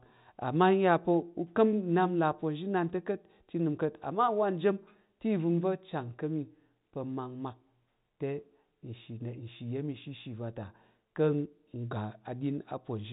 ama aya pa̱ ukum nnap nlà aponzhinan to ka̱t te inəm ka̱t ama wa njim te ivəngva̱ chang ka̱ mi pa̱ makmak ta u shi na nshi iya̱m ishishi vata ka̱ ga aɗin aponzhinan